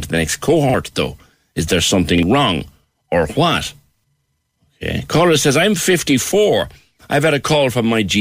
to the next cohort, though. Is there something wrong or what? Okay. Caller says, I'm 54. I've had a call from my